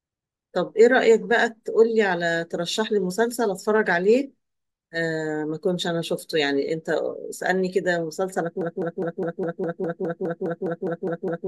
طب ايه رأيك بقى تقولي على ترشح لي مسلسل اتفرج عليه آه ما كنتش انا شفته يعني انت اسألني كده مسلسل اكون